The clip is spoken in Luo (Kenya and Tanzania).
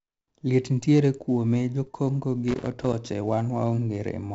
liet nitiere kuome jokongo gi otoche wan waonge rem